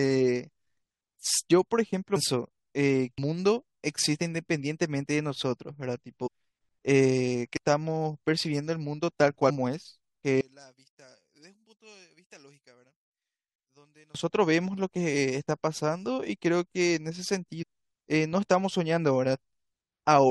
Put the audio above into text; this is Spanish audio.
Eh, s- yo, por ejemplo, pienso eh, mundo existe independientemente de nosotros, ¿verdad? Tipo, eh, que estamos percibiendo el mundo tal cual como es, que la vista, desde un punto de vista lógica, ¿verdad? Donde nosotros vemos lo que está pasando y creo que en ese sentido eh, no estamos soñando, ¿verdad? Ahora,